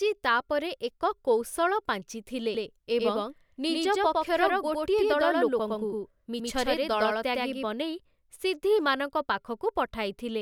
ତା'ପରେ ଏକ କୌଶଳ ପାଞ୍ଚିଥିଲେ, ଏବଂ ନିଜ ପକ୍ଷର ଗୋଟିଏ ଦଳ ଲୋକଙ୍କୁ ମିଛରେ ଦଳତ୍ୟାଗୀ ବନେଇ ସିଦ୍ଧିମାନଙ୍କ ପାଖକୁ ପଠାଇଥିଲେ ।